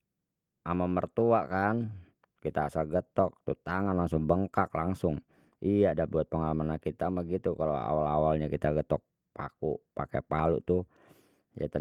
ama mertua kan kita asal getok tu tangan langsung bengkak langsung iya ada buat pengamanan kita begitu kalau awal awalnya kita getok paku pakai palu tuh ya